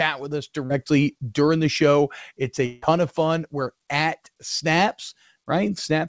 chat with us directly during the show. It's a ton of fun. We're at Snaps, right? Snaps,